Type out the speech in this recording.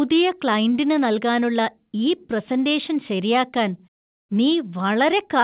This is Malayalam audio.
പുതിയ ക്‌ളൈന്‍റിന് നൽകാനുള്ള ഈ പ്രസന്‍റേഷൻ ശരിയാക്കാൻ നീ വളരെക്കാലമെടുത്തു.